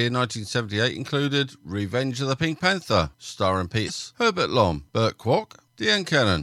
year 1978 included Revenge of the Pink Panther, starring Peter Sellers, Herbert Lom, Burt Kwok, Dyan Cannon,